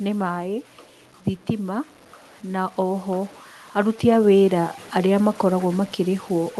nĩ maĩ, thitima, na oho aruti a wĩra arĩa makoragwa makĩrĩhwo